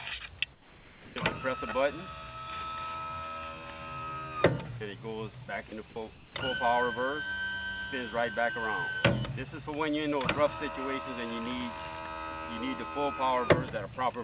You simply press a button, and it goes back into full, full power reverse, spins right back around. This is for when you're in those rough situations and you need you need the full power reverse that a prop